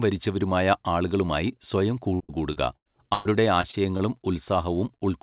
വരിച്ചവരുമായ ആളുകളുമായി സ്വയം കൂട്ടുകൂടുക, അവരുടെ ആശയങ്ങളും ഉത്സാഹവും